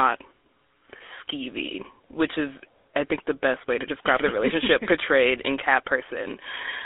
skeevy, which is, I think, the best way to describe the relationship portrayed in Cat Person.